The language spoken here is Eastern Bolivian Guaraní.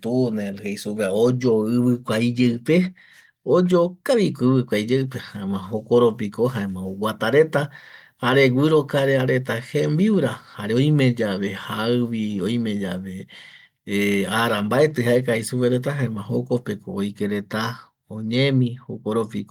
tunel jeisupe va oyo ivikua iyeipe oyo kavi ko ivikua iyeipe jaema jokoropi ko jaema oguatareta jare gurocarea jembiura jare oime yave jaivi oime yave ara mbaeti jaekavi supe reta jaema ko jokope ko oikereta oñemi jokoropi